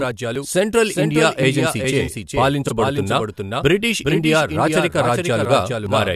రాజ్యాలు central India ఏజెన్సీచే పాలించబడుతున్న బ్రిటిష్ ఇండియా రాచరిక రాజ్యాలుగా మారాయి.